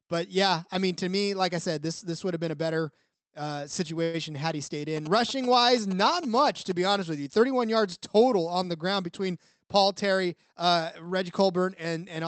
But yeah, I mean, to me, like I said, this this would have been a better uh, situation had he stayed in. Rushing wise, not much, to be honest with you. 31 yards total on the ground between Paul Terry, uh, Reggie Corbin, and, and